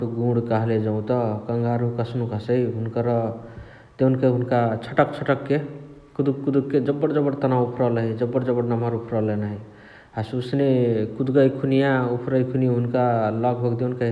गुणा कहाँले जौत कङारु कस्नुक हसइ हुनुकर देउनकही हुन्क छटक छटके कुदुक कुदुके जबण जबण तनाउ उफरलही जबण जबण नमहर उफरलही नाही। हसे ओसने कुडाँकाइ खुनिया उफरइ खुनिया लगभाग देउनकही